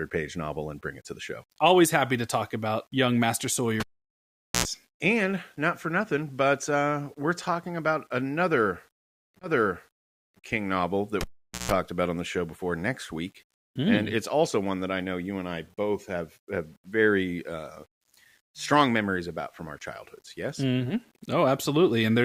page novel and bring it to the show. Always happy to talk about young Master Sawyer And not for nothing, but uh, we're talking about another King novel that talked about on the show before next week. Mm. And hmm. it's also one that I know you and I both have, have very uh, strong memories about from our childhoods. Yes. Mm-hmm. Oh, absolutely. And there's